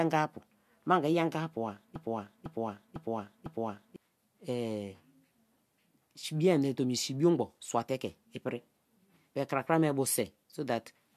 pie, manga i-anga-pu. a, mie menise tomi si biogbon sua te ke i pri but krakra me bu sei so that